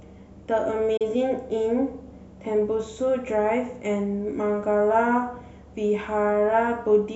the Amazing Inn Tembusu Drive and Mangala Vihara Buddhist